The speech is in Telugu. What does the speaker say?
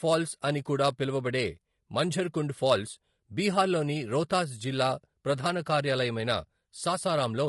ఫాల్స్ అని కూడా పిలువబడే మంఝర్ కుండ్ ఫాల్స్ బీహార్లోని రోహ్తాస్ జిల్లా ప్రధాన కార్యాలయమైన సాసారాంలో